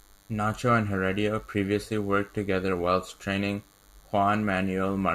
Nacho and Heredia previously worked together whilst training Juan Manuel